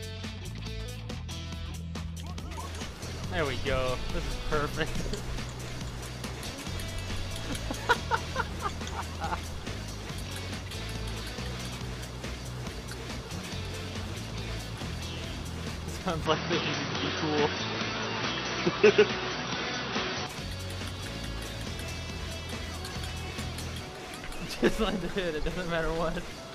There we go. This is perfect. Sounds like this is cool. Just like the hit. it doesn't matter what.